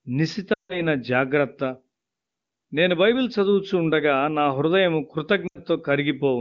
నిశితమైన జాగ్రత్త నేను బైబిల్ చదువుచు ఉండగా నా హృదయం కృతజ్ఞతతో కరిగిపోవును